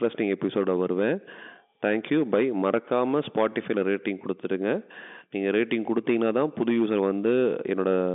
interesting எபிசோடை வருவேன் thank you bye மறக்காமல் ஸ்பாட்டிஃபைல ரேட்டிங் கொடுத்துருங்க நீங்கள் ரேட்டிங் கொடுத்தீங்கன்னா தான் புது யூசர் வந்து என்னோடய